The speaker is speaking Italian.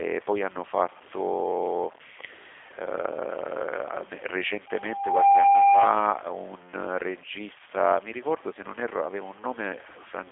e poi hanno fatto eh, recentemente, qualche anno fa, un regista, mi ricordo se non erro, aveva un nome